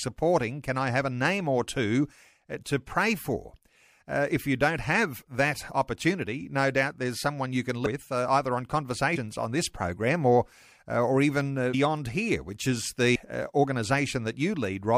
supporting? Can I have a name or two eh, to pray for? uh, if you don't have that opportunity, no doubt there's someone you can with, uh, either on conversations on this program or uh, or even uh, beyond here, which is the uh, organisation that you lead,